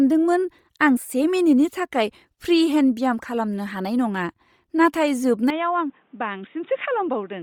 सानदोंमोन आं से मिनिटनि थाखाय फ्रि हेन्ड ब्याम खालामनो हानाय नङा, नाथाय जोबनायाव आं बांसिनसो खालामबावदों।